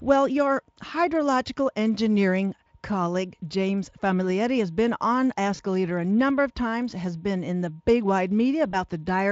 Well, your hydrological engineering colleague James Famiglietti has been on Ask a Leader a number of times, has been in the big wide media about the dire